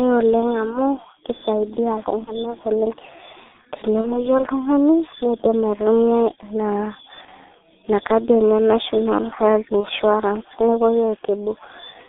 oleng amu keisidai iltung'anak oleng tenemoyu oltung'ani indiim aitumiya ina kadi e national health insurance neponu aitibu